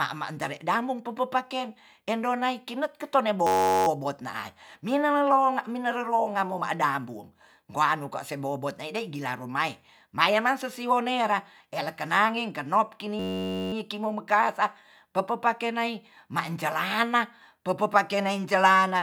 Ma-ma tare damung pupu paken endonai kinot kutonei bobot nai, mina lelong minarerongan moma' dabung banuka sebobot eidei dilaron mai maiaman sesiwonera elekenangen kenop kini kimo mekasa pepe pakei nai ma' calana pepepake nei celana